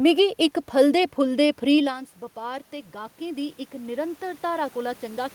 मिगी इक फलदे फुलदे फ्रीलांस बपार ते गाह्कें दी इक निरंतर धारा कोला चंगा